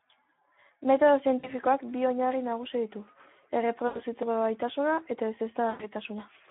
Metodo zientifikoak bi oinarri nagusi ditu: erreproduzitzeko gaitasuna eta ezeztagarritasuna.